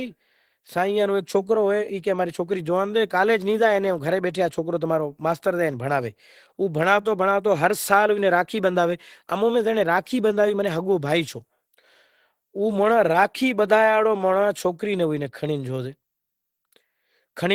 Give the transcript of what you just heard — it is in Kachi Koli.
رسم کراسیں پسے میندی رات جیکو ہوئیسے پسے مہمان وگیراہ جیکو بھی آئیسے پسے جیوو حال ہوشے دعوت کری پسے وڑے ریت رسم کراں سیں میندی سجاواں سیں ہلدی ہنڑاں سیں، ہلدی ہنڑے پسے وڑے جیکو بھی سئے جیکو بھی ریت رسم سے ای کراں سین، جیوی ریت رسم سی ایئاں میں کراسیئاں، اینا